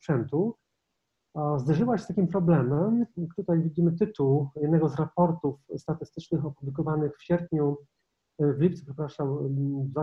sprzętu, e, zderzyła się z takim problemem. Tutaj widzimy tytuł jednego z raportów statystycznych opublikowanych w sierpniu, e, w lipcu, przepraszam,